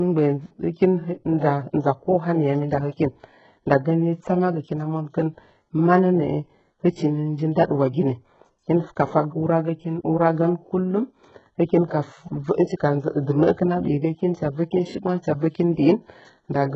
ma ma kohaniyami ndakin ni tsamagɨkina monkən manənəə ndaɗuwaginə hɨkin kafa wura gikiwarigən kullum hɨkinka vəchi ka dɨməkin aɓigəkin hɨcha vəkin shibwan hɨcha vəkin mbi'in